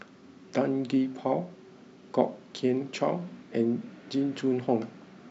Tan Gee Paw Kwok Kian Chow and Jing Jun Hong